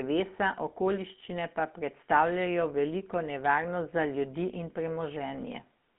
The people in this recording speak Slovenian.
drevesa, okoliščine pa predstavljajo veliko nevarnost za ljudi in premoženje.